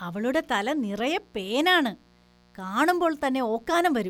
അവളുടെ തല നിറയെ പേനാണ്, കാണുമ്പോള്‍ തന്നെ ഓക്കാനം വരും.